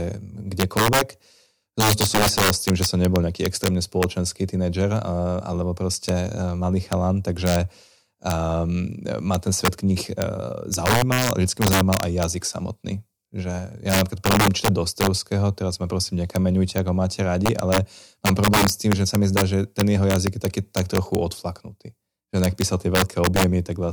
kdekoľvek. To súviselo s tým, že som nebol nejaký extrémne spoločenský tínedžer eh, alebo proste eh, malý chalan, takže uh, um, ma ten svet knih uh, zaujímal, vždycky ma zaujímal aj jazyk samotný. Že ja mám napríklad problém čítať Dostojevského, teraz ma prosím nekameňujte, ako máte radi, ale mám problém s tým, že sa mi zdá, že ten jeho jazyk je taký, tak trochu odflaknutý že on písal tie veľké objemy, tak